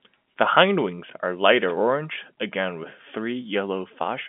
The hindwings are lighter orange, again with three yellow fascia.